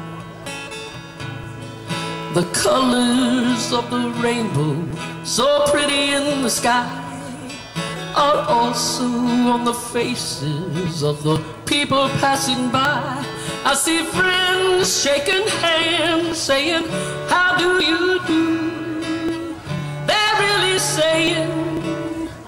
the colors of the rainbow, so pretty in the sky, are also on the faces of the people passing by. I see friends shaking hands, saying, How do you do? They're really saying,